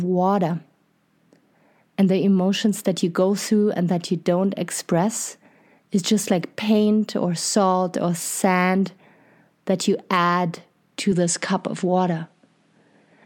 water and the emotions that you go through and that you don't express is just like paint or salt or sand that you add to this cup of water.